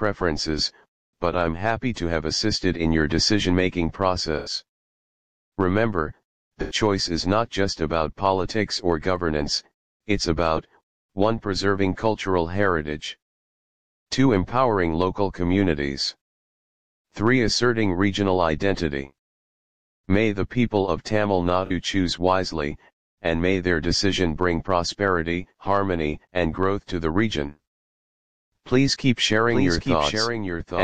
preferences, but I'm happy to have assisted in your decision-making process. Remember, the choice is not just about politics or governance, it's about, 1. Preserving cultural heritage. 2. Empowering local communities. 3. Asserting regional identity. May the people of Tamil Nadu choose wisely, and may their decision bring prosperity, harmony, and growth to the region. Please keep sharing your thoughts, and